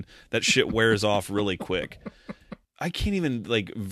that shit wears off really quick. I can't even like